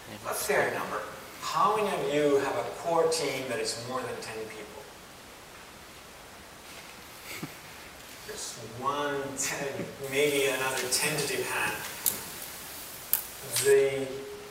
a fair number. How many of you have a core team that is more than 10 people? Just one, ten, maybe another tentative hand. The